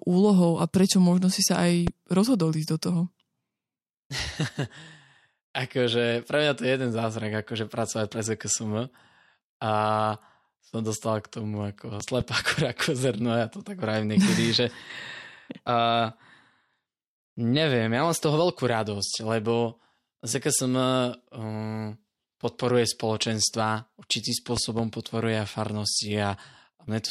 úlohou a prečo možno si sa aj rozhodol ísť do toho? akože pre mňa to je jeden zázrak, akože pracovať pre ZKSM a som dostal k tomu ako slepá ako zrno, ja to tak vravím niekedy, že a, neviem, ja mám z toho veľkú radosť, lebo ZKSM um, podporuje spoločenstva, určitým spôsobom podporuje farnosti a, a mne to